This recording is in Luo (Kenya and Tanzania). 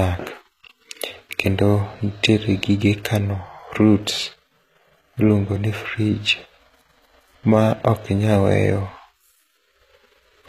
kendo ntiere gige kano fruits iluongoni fridge ma okinyal weyo